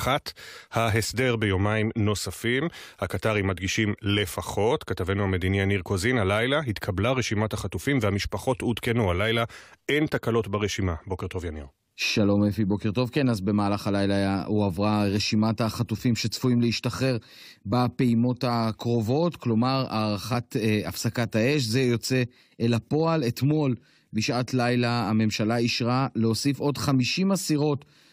הארכת ההסדר ביומיים נוספים. הקטרים מדגישים לפחות. כתבנו המדיני יניר קוזין, הלילה התקבלה רשימת החטופים והמשפחות עודכנו. הלילה אין תקלות ברשימה. בוקר טוב יניר. שלום אפי, בוקר טוב. כן, אז במהלך הלילה הועברה רשימת החטופים שצפויים להשתחרר בפעימות הקרובות, כלומר הארכת אה, הפסקת האש, זה יוצא אל הפועל. אתמול בשעת לילה הממשלה אישרה להוסיף עוד 50 אסירות